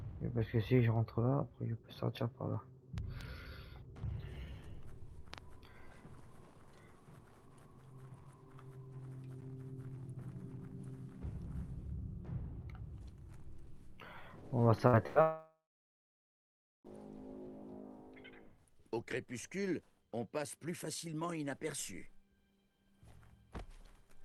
Parce que si je rentre là, après je peux sortir par là. On va s'arrêter là. Au crépuscule, on passe plus facilement inaperçu.